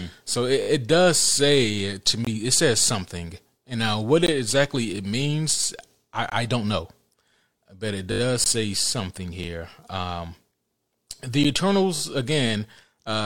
So it, it, does say to me, it says something. And now what it exactly it means, I, I don't know. But it does say something here. Um, the Eternals, again,